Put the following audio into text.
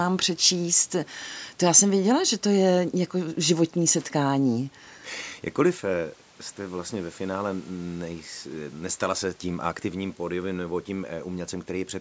mám přečíst. To já jsem věděla, že to je jako životní setkání. Jakoliv eh, jste vlastně ve finále nej, nestala se tím aktivním pódiovým nebo tím eh, umělcem, který je před